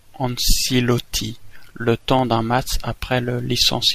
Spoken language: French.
Ancelotti le temps d'un match après le licenciement